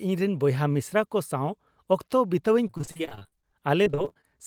ᱤᱧᱨᱮᱱ ᱵᱚᱭᱦᱟ ᱢᱤᱥᱨᱟ ᱠᱚ ᱥᱟᱣ ᱚᱠᱛᱚ ᱵᱤᱛᱟᱹᱣᱤᱧ ᱠᱩᱥᱤᱭᱟᱜᱼᱟ ᱾ ᱟᱞᱮ ᱫᱚ